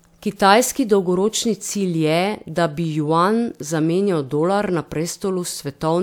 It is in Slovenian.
Kitajski dolgoročni cilj je, da bi juan zamenjal dolar na prestolu svetovne